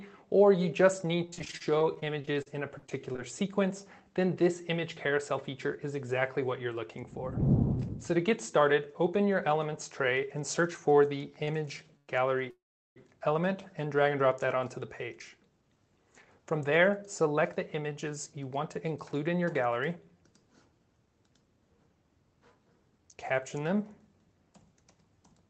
or you just need to show images in a particular sequence, then this image carousel feature is exactly what you're looking for. So to get started, open your Elements tray and search for the Image Gallery element and drag and drop that onto the page. From there, select the images you want to include in your gallery, caption them,